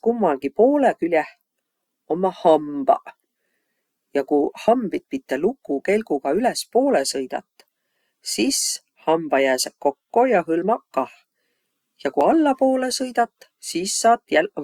kummagi poolõ küleh ommaq hambaq. Ja ku hambit pite lukukelgugaq ülespoolõ sõidat, sis hambaq jääseq kokko ja hõlmaq kah. Ja ku allapoolõ sõidat, sis saat jälq